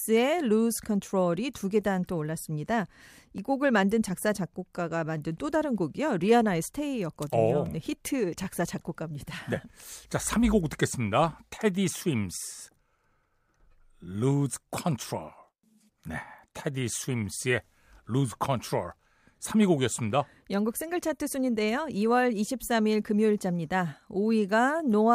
스윰스의 Lose Control이 두 계단 또 올랐습니다. 이 곡을 만든 작사 작곡가가 만든 또 다른 곡이요. 리아나의 스테이였거든요. 어. 네, 히트 작사 작곡가입니다. 네. 자, 3위 곡 듣겠습니다. 테디 스윰스 Lose Control. 네. 테디 스윰스의 Lose Control. 3위 곡이었습니다. 영국 싱글 차트 순인데요. 2월 23일 금요일자입니다. 5위가 노아